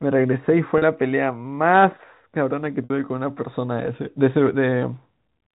Me regresé y fue la pelea más cabrona que tuve con una persona de ese, de ese, de,